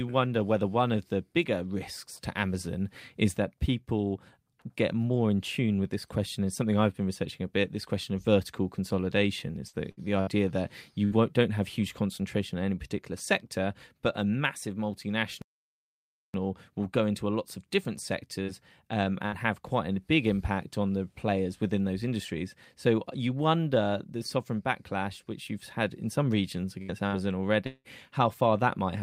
wonder whether one of the bigger risks to Amazon is that people get more in tune with this question is something I've been researching a bit. This question of vertical consolidation is the the idea that you don't have huge concentration in any particular sector, but a massive multinational will go into a lots of different sectors um, and have quite a big impact on the players within those industries. So you wonder the sovereign backlash which you've had in some regions against Amazon already, how far that might